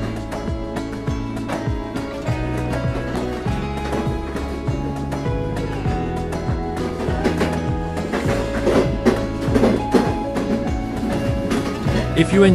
If you